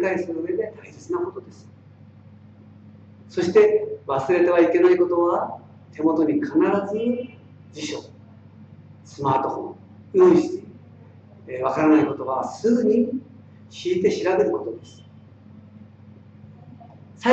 解する上で大切なことですそして忘れてはいけないことは手元に必ず辞書スマートフォン用意してわ、えー、からないことはすぐに引いて調べることです最